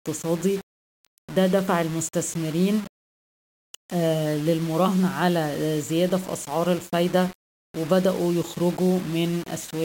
الاقتصادي ده دفع المستثمرين آه، للمراهنة على زيادة في أسعار الفايدة وبدأوا يخرجوا من أسواق